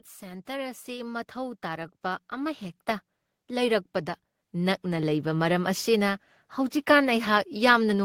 centre ꯑꯁꯤ ꯃꯊꯧ ꯇꯥꯔꯛꯄ ꯑꯃꯍꯦꯛꯇ ꯂꯩꯔꯛꯄꯗ ꯅꯛꯅ ꯂꯩꯕ ꯃꯔꯝ ꯑꯁꯤꯅ ꯍꯧꯖꯤꯛꯀꯥꯟ ꯑꯩꯍꯥꯛ ꯌꯥꯝꯅ